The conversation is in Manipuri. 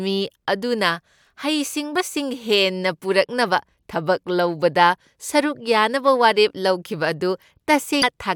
ꯑꯗꯨꯅ ꯍꯩꯁꯤꯡꯕꯁꯤꯡ ꯍꯦꯟꯅ ꯄꯨꯔꯛꯅꯕ ꯊꯕꯛ ꯂꯧꯕꯗ ꯁꯔꯨꯛ ꯌꯥꯅꯕ ꯋꯥꯔꯦꯞ ꯂꯧꯈꯤꯕ ꯑꯗꯨ ꯇꯁꯦꯡꯅ